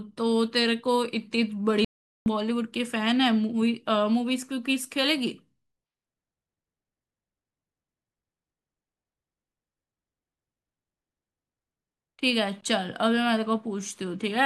तो तेरे को इतनी बड़ी बॉलीवुड की फैन है मूवी मूवीज की क्विज खेलेगी ठीक है चल अभी मैं तेरे को पूछती हूँ ठीक है